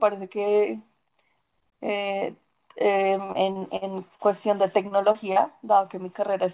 parece que eh, eh, en, en cuestión de tecnología, dado que mi carrera es